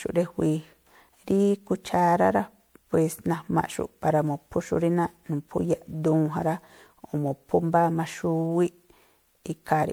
rí e̱jui̱i. Rí kuchárá rá, pues najma̱ꞌxu̱ꞌ para mu̱phú xú rí náa̱ mu̱phú yaꞌduun ja rá, o̱ mu̱phú mbá maxúwíꞌ, ikhaa